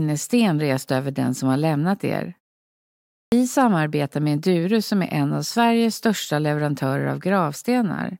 minnessten rest över den som har lämnat er? Vi samarbetar med Durus som är en av Sveriges största leverantörer av gravstenar.